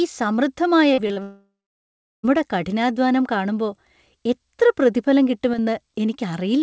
സമൃദ്ധമായ വിളവെടുപ്പിൽ നമ്മുടെ കഠിനാധ്വാനം കാണുമ്പോ എത്ര പ്രതിഫലം കിട്ടുമെന്നു എനിക്ക്